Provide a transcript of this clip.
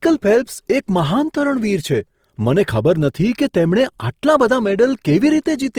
Phelps એક મહાન તરણવીર છે. મને ખબર નથી કે તેમણે આટલા બધા મેડલ કેવી રીતે જીત્યા!